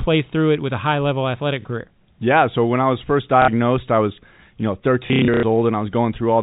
play through it with a high level athletic career? Yeah, so when I was first diagnosed, I was you know 13 years old, and I was going through all